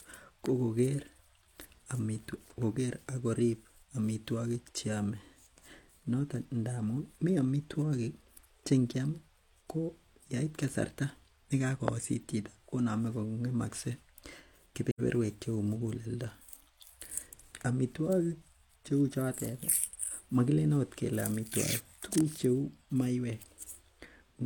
ko koker ak korip amitwogik cheome noton ndamun mii amitwogik che ngiam ko yeit kasarta ne kayosit chito konome kong'emose kebeberwek cheu muguleldo amitwogik cheu chotet mokilenen ot amitwogik tuguk cheu maiek